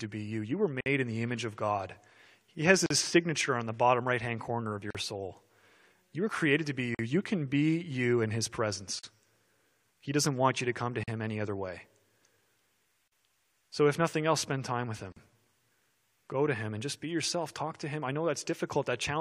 to be you. You were made in the image of God. He has His signature on the bottom right hand corner of your soul. You were created to be you. You can be you in His presence. He doesn't want you to come to Him any other way. So, if nothing else, spend time with Him. Go to Him and just be yourself. Talk to Him. I know that's difficult. That challenges